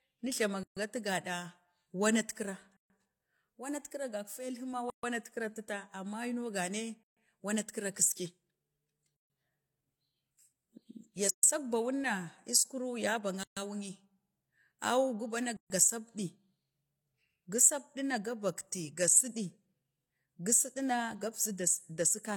mujlamagatu gaɗa wanatkrar, wanatkira, wanatkra gagte alhu ma wanatkra tita, amma aino gane wanatkra kiske, ya sak bawun na əskuru ya ban awunni, awunni go bana ga sabdi gi sebdina, ga bakti ga sidi, gi sidina gab zidi si